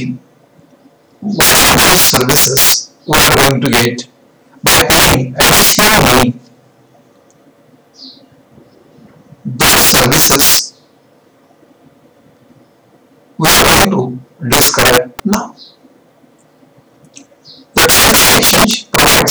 what are those services we are going to get by paying additional money. Those services we are going to describe now. The telephone exchange provides